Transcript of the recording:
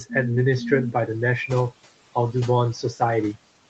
administered by the National Audubon Society.